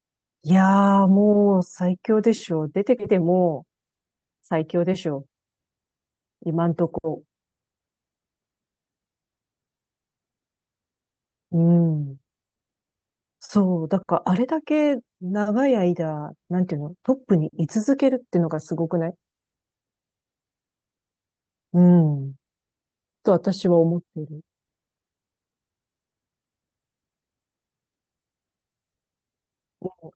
いやー、もう最強でしょ。出てくけでも最強でしょ。今んとこ。うん。そう。だから、あれだけ長い間、なんていうの、トップに居続けるっていうのがすごくないうん。と私は思っている。